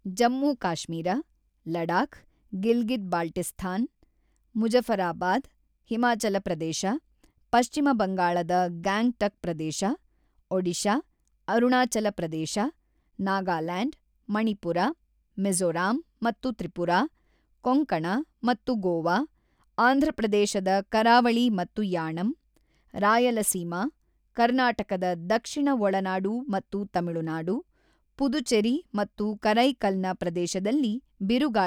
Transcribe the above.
ಜಮ್ಮುಕಾಶ್ಮೀರ, ಲಡಾಖ್, ಗಿಲ್ಗಿತ್ ಬಾಲ್ಟಿಸ್ತಾನ್, ಮುಜಫರಾಬಾದ್, ಹಿಮಾಚಲಪ್ರದೇಶ, ಪಶ್ಚಿಮ ಬಂಗಾಳದ Gangetic ಪ್ರದೇಶ, ಒಡಿಶಾ, ಅರುಣಾಚಲಪ್ರದೇಶ, ನಾಗಾಲ್ಯಾಂಡ್, ಮಣಿಪುರ, ಮಿಝೋರಾಂ ಮತ್ತು ತ್ರಿಪುರಾ, ಕೊಂಕಣ ಮತ್ತು ಗೋವಾ, ಆಂಧ್ರಪ್ರದೇಶದ ಕರಾವಳಿ ಮತ್ತು ಯಾಣಂ, ರಾಯಲಸೀಮಾ, ಕರ್ನಾಟಕದ ದಕ್ಷಿಣ ಒಳನಾಡು ಮತ್ತು ತಮಿಳುನಾಡು, ಪುದುಚೆರಿ ಮತ್ತು ಕರೈಕಲ್ ನ ಪ್ರದೇಶದಲ್ಲಿ ಬಿರುಗಾಳಿ